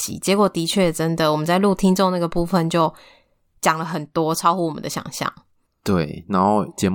集。结果的确真的，我们在录听众那个部分就讲了很多，超乎我们的想象。对，然后节